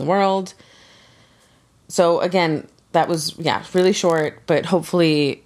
the world. So, again, that was, yeah, really short, but hopefully